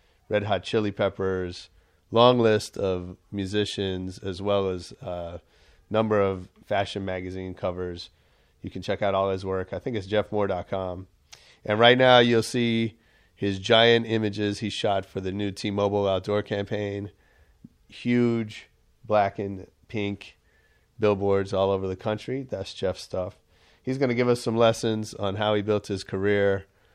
Red Hot Chili Peppers, long list of musicians, as well as a uh, number of fashion magazine covers. You can check out all his work. I think it's jeffmoore.com. And right now, you'll see his giant images he shot for the new T Mobile outdoor campaign. Huge black and pink billboards all over the country. That's Jeff's stuff he's going to give us some lessons on how he built his career,